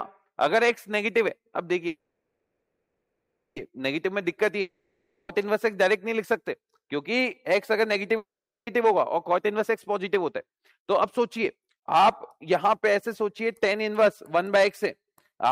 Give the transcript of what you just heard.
अगर x negative है अब देखिए नेगेटिव में दिक्कत ये कॉट इनवर्स एक्स डायरेक्ट नहीं लिख सकते क्योंकि एक्स अगर नेगेटिव नेगेटिव होगा और कॉट इनवर्स एक्स पॉजिटिव होता है तो अब सोचिए आप यहां पे ऐसे सोचिए ten inverse one by X है